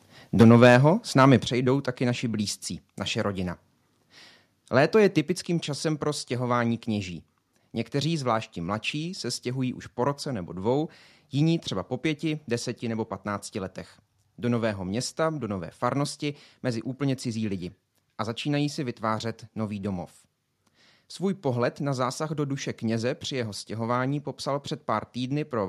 Do nového s námi přejdou taky naši blízcí, naše rodina. Léto je typickým časem pro stěhování kněží. Někteří, zvláště mladší, se stěhují už po roce nebo dvou, jiní třeba po pěti, deseti nebo patnácti letech. Do nového města, do nové farnosti, mezi úplně cizí lidi. A začínají si vytvářet nový domov. Svůj pohled na zásah do duše kněze při jeho stěhování popsal před pár týdny pro